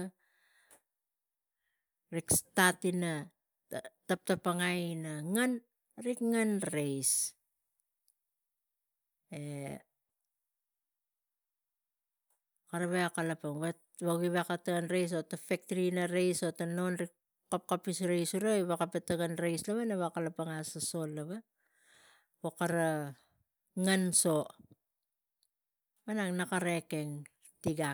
rik stat ina taktapangai ina rik ngen reis e kara veko kalapang vagi veko tokon reis ri ina non rik kapkapis reis e gi vekon tokon reis lava vo kara kalapang pana kara ngen so malang nak kara eken, tigak